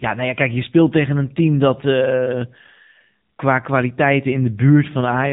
Ja, nou ja, kijk, je speelt tegen een team dat eh, qua kwaliteiten in de buurt van